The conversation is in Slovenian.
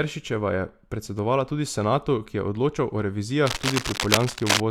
Jeršičeva je predsedovala tudi senatu, ki je odločal o revizijah tudi pri poljanski